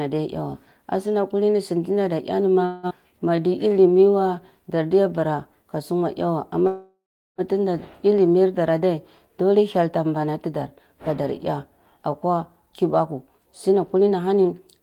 adeya eh weh asuna kalini suna ta da da eh ni madi ilimi wen dar diya bara ka sungwa eh weh ana tunda ilimir dar adey hyel ada mbana ta tar ka dar eh akwa kibaka suni kuli ni ahami